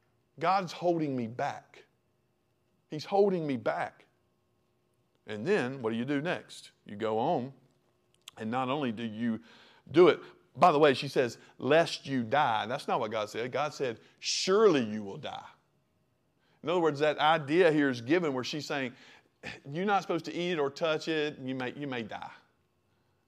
God's holding me back. He's holding me back. And then what do you do next? You go on, and not only do you do it, by the way, she says, lest you die. That's not what God said. God said, surely you will die. In other words, that idea here is given where she's saying, you're not supposed to eat it or touch it, you may, you may die.